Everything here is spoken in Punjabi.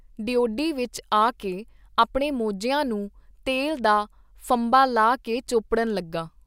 ਡਿਓਢੀ ਵਿੱਚ ਆ ਕੇ ਆਪਣੇ ਮੌਜਿਆਂ ਨੂੰ ਤੇਲ ਦਾ ਫੰਬਾ ਲਾ ਕੇ ਚੋਪੜਣ ਲੱਗਾ.